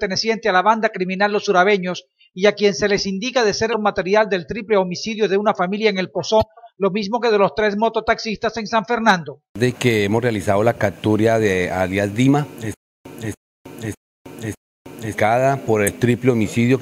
perteneciente a la banda criminal Los Surabeños y a quien se les indica de ser material del triple homicidio de una familia en el Pozón lo mismo que de los tres mototaxistas en San Fernando. De que hemos realizado la captura de alias Dima, esta, sindicada por triple homicidio